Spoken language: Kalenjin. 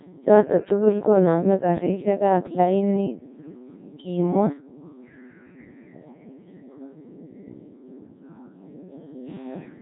choto tugul koname karisiek ab lainit", kimwa.